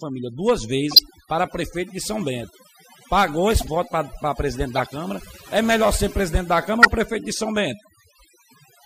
família, duas vezes para prefeito de São Bento pagou esse voto para presidente da Câmara. É melhor ser presidente da Câmara ou prefeito de São Bento?